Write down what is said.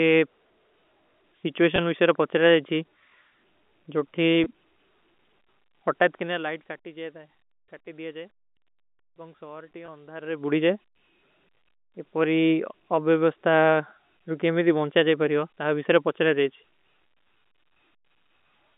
ସିଚ୍ଵେଶନ ଵିଶ୍ଵେର ପହୁଚ ରହେ ଜୀ, ସମସ୍ଵାଗତ କିନା ଲାଇଟ କାଟୀ ଦିଯା ଜାଏ, ଜାଏ ଦୋରେ ସୋହର ଟୀ ଉନ୍ଧର ରେ ବୁଡୀ ଜାଏ। ଅପନେ ଏକ ପୁରୀ ଅବ୍ଯଵସ୍ଥା କୁ, କି ପୁରୀ ହୈ ବରତୀ ବେ, ଠୀକ ଉଠେ ସିଚ୍ଵେଶନ ଵିଶ୍ଵେର ପହୁଚ ରହେ ଜୀ,।